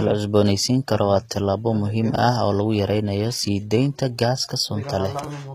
la cusbooneysiin karo waa tallaabo muhiim ah oo lagu yareynayo sii deynta gaaska sunta leh.